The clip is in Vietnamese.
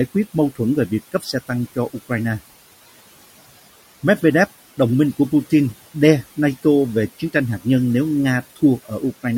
quyết mâu thuẫn về việc cấp xe tăng cho Ukraine. Medvedev, đồng minh của Putin, đe NATO về chiến tranh hạt nhân nếu Nga thua ở Ukraine.